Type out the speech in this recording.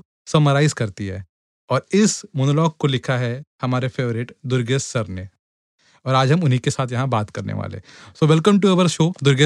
summarise करती है और इस मोनोलॉग को लिखा है हमारे फेवरेट दुर्गेश सर ने और आज हम उन्हीं के साथ यहाँ बात करने वाले so welcome to our show Durgesh